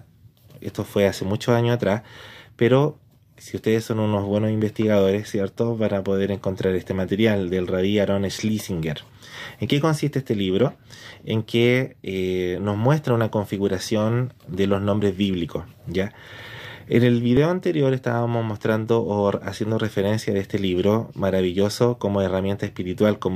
esto fue hace muchos años atrás, pero si ustedes son unos buenos investigadores, ¿cierto?, Van a poder encontrar este material del rabí Aaron Schlesinger. ¿En qué consiste este libro? En que eh, nos muestra una configuración de los nombres bíblicos, ¿ya? En el video anterior estábamos mostrando o haciendo referencia de este libro maravilloso como herramienta espiritual, como